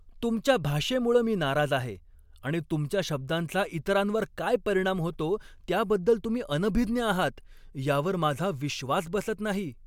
तुमच्या भाषेमुळं मी नाराज आहे आणि तुमच्या शब्दांचा इतरांवर काय परिणाम होतो त्याबद्दल तुम्ही अनभिज्ञ आहात यावर माझा विश्वास बसत नाही.